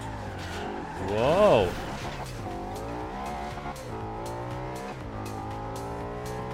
Wow!